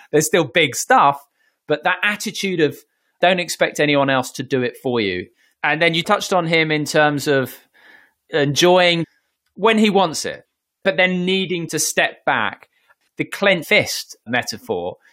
there's still big stuff, but that attitude of don't expect anyone else to do it for you. And then you touched on him in terms of enjoying when he wants it, but then needing to step back. The clenched fist metaphor